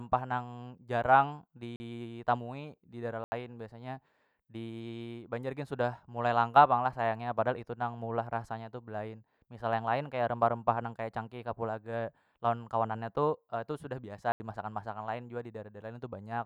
rempah nang jarang ditamui didaerah lain biasanya dibanjar gin sudah mulai langka pang lah sayangnya padahal itu nang meulah rasanya tu belain misal yang lain kaya rempah- rempah nang kaya cangkih kapulaga lawan kawanan nya tu itu sudah biasa dimasakan- masakan lain jua di daerah- daerah lain tu banyak